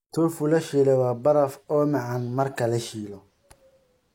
Tofu la shiilay waa baraf oo macaan marka la shiilo.